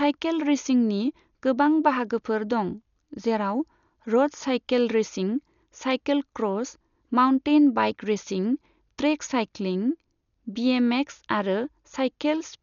cycle रेसिंनि गोबां बाहागोफोर दं, जेराव रद cycle racing, cycle cross, mountain bike racing, track cycling, BMX आरो सायखेल